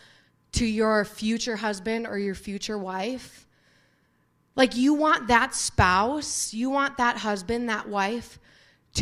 to your future husband or your future wife. Like you want that spouse, you want that husband, that wife